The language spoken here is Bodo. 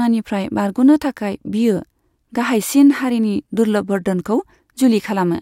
जाथावनानिफ्राय बारग'नो थाखाय बियो गाहायसिन हारिनि दुर्लभबर्धनखौ जुलि खालामो।